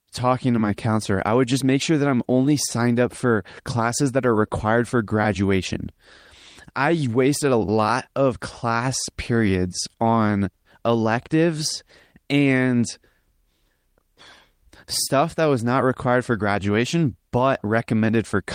talking to my counselor, I would just make sure that I'm only signed up for classes that are required for graduation. I wasted a lot of class periods on electives and stuff that was not required for graduation, but recommended for